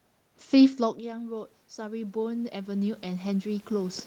Fifth Lok Yang Road Sarimbun Avenue and Hendry Close